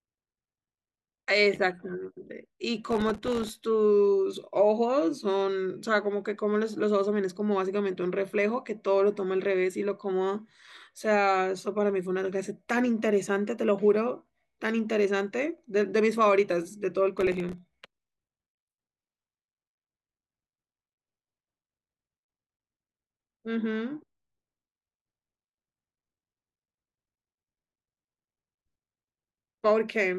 Exactamente. Y como tus, tus ojos son, o sea, como que como los, los ojos también es como básicamente un reflejo que todo lo toma al revés y lo como, o sea, eso para mí fue una clase tan interesante, te lo juro, tan interesante, de, de mis favoritas de todo el colegio. Ujú, Porque,